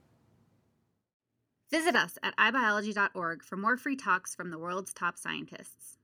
Visit us at ibiology.org for more free talks from the world's top scientists.